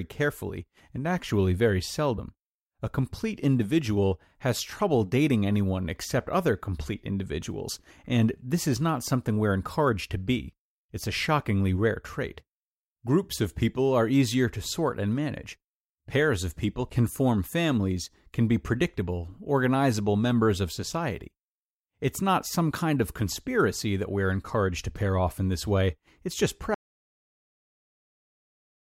carefully and actually very seldom. A complete individual has trouble dating anyone except other complete individuals, and this is not something we're encouraged to be. It's a shockingly rare trait. Groups of people are easier to sort and manage. Pairs of people can form families, can be predictable, organizable members of society. It's not some kind of conspiracy that we're encouraged to pair off in this way, it's just practical,